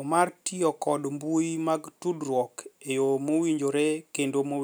mara mar tiyo kod mbui mag tudruok e yoo mowinjore kendo